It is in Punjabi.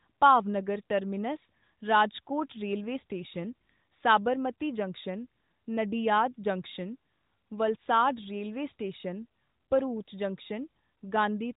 Bhavnagar terminus, Rajkot railway station, Sabarmati junction, Nadiad junction, Valsad railway station, Bharuch junction, Gandhidham